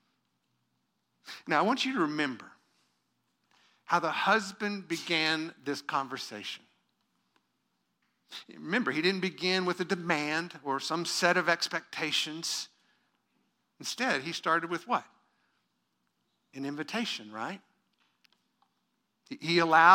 Now, I want you to remember how the husband began this conversation. Remember, he didn't begin with a demand or some set of expectations. Instead, he started with what? An invitation, right? He allowed